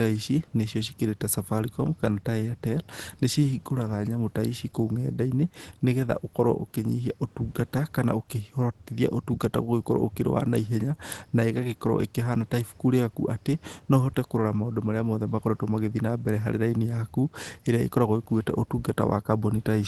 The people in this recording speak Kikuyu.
ta ici nĩcio cikĩrĩ ta Safaricom kana ta Airtel, nĩcihingũraga nyamũ ta ici ng'enda-inĩ, nĩgetha ũkorwo ũkĩnyihia ũtungata kana ũkĩhotithia ũtungata gũgĩkorwo ũkĩrĩ wa naihenya na ĩgagĩkorwo ĩkĩhana ta ibuku rĩaku, atĩ no ũhote kũrora maũndũ maku mothe marĩa makoretwo magĩthiĩ na mbere harĩ raini yaku ĩrĩa ĩkoragwo ĩkuĩte ũtungata wa kamboni ta